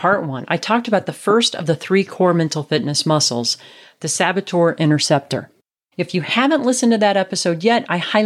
part one, I talked about the first of the three core mental fitness muscles, the saboteur interceptor. If you haven't listened to that episode yet, I highly